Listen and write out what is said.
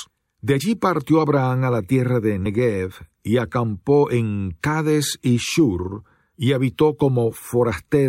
De allí partió Abraham a la tierra de Negev y acampó en Cades y Shur, y habitó como forastero